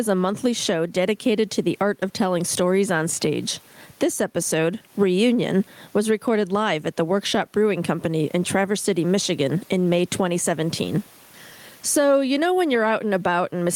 is a monthly show dedicated to the art of telling stories on stage. This episode, Reunion, was recorded live at the Workshop Brewing Company in Traverse City, Michigan in May 2017. So, you know when you're out and about and